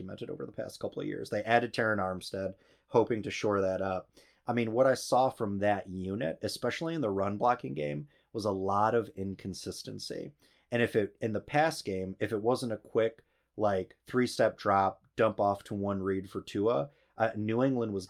documented over the past couple of years. They added Terron Armstead, hoping to shore that up. I mean, what I saw from that unit, especially in the run blocking game, was a lot of inconsistency. And if it in the pass game, if it wasn't a quick like three step drop, dump off to one read for Tua, uh, New England was